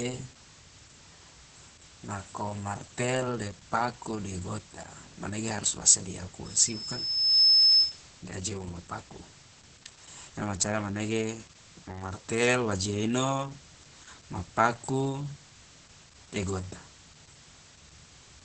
nako martel de paku de gota manege harus wa sedia uku osi bukang de aje woma paku ena ma cara manege ma martel wa je ino ma paku de gota